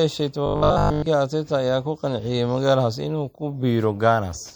yeeshay tababaraha Mikel Arteta ayaa ku qanciyay Magalhaes inuu ku biiro Gunners.